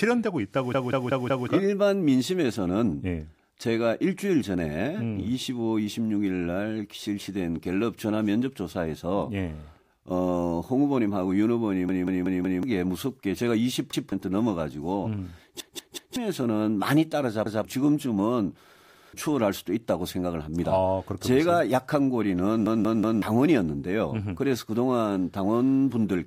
실현되고 있다고 자평하십니까? 일반 민심에서는 예. 제가 일주일 전에 음. 25, 26일 날 실시된 갤럽 전화 면접 조사에서 예. 어, 홍 후보님하고 윤 후보님을 빠르게 무섭게 제가 20% 넘어가지고 음. 저는 민심에서는 많이 따라잡고 지금쯤은 저는 추월할 수도 있다고 생각을 합니다. 아, 제가 보세요? 약한 고리는 음. 당원이었는데요. 음흠. 그래서 그동안 당원분들께